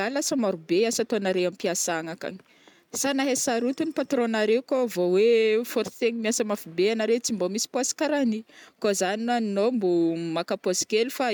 nga lasa maro be asa ataonareo ampiasagna akany? Sa nahay sarotigny patron-nare kô vô oe force-gny miasa mafy be anare tsy mbô misy pause karany, kô zany na anô mbô maka pause kely fa